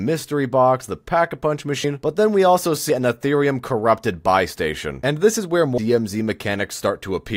Mystery Box, the Pack-a-Punch machine, but then we also see an Aetherium corrupted buy station. And this is where more DMZ mechanics start to appear.